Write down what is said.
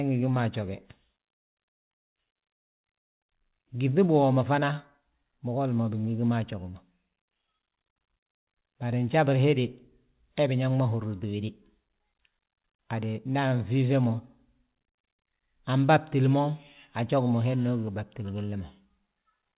ngi gí mo a joge, gyíŧi biwoo ma fana, bigol ma bingi gí mo a jogi ma. Bari njabir he de, he biñaŋ ma húrriti wéde, hadi nda afife mo, anbabtili mo, a jogi ma hed ma wi gibatili gilli ma.